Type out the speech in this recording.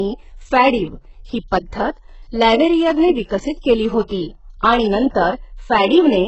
आणि फ़ॅडिव ही पद्धत लॅव्हेरियर ने विकसित केली होती आणि नंतर फ़ॅडिव ने